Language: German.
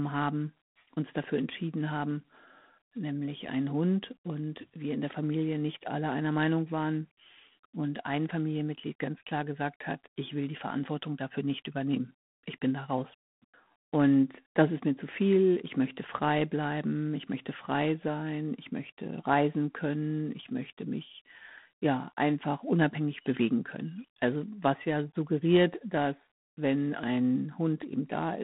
haben, uns dafür entschieden haben, nämlich einen Hund und wir in der Familie nicht alle einer Meinung waren und ein Familienmitglied ganz klar gesagt hat, ich will die Verantwortung dafür nicht übernehmen. Ich bin da raus. Und das ist mir zu viel. Ich möchte frei bleiben. Ich möchte frei sein. Ich möchte reisen können. Ich möchte mich ja einfach unabhängig bewegen können. Also was ja suggeriert, dass wenn ein Hund eben da